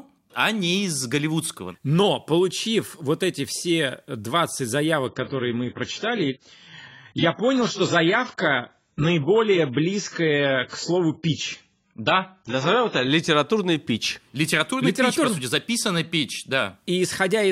а не из голливудского. Но, получив вот эти все 20 заявок, которые мы прочитали, я понял, что заявка наиболее близкое к слову «пич». Да, назовем это литературный пич. Литературный Литератур... пич, по сути, записанный пич, да. И исходя